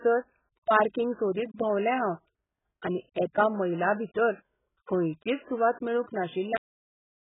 parking सोदीत भोंवलें हांव आनी एका मैलाभितर खंयचीच सुवात मेळूंक नाशिल्ल्यान